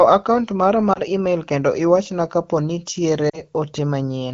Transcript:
a kaunt mara mar imel kendo iwachna kaponi nitiere ote manyien.